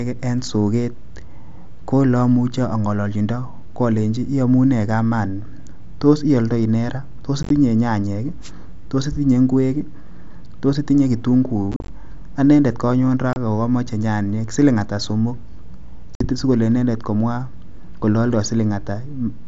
eng soket ko ole amuchi angalaljindo ko alenji "iamune kamani, tos ialdoi ne ra? tos itinye nyanyek? tos itinye ng'wek? tos iyinye kitunguuk? anendet konyon ra ako kamoche nyanyek. Siling ata somoku?". Sikole inendet komwa kole aldoi siling' ata.